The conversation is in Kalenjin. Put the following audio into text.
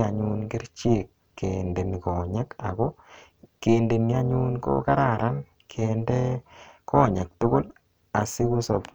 anyun kerichek kendoni konyek ago kindeni anyun ko kararan kende konyek tugul asigosopcho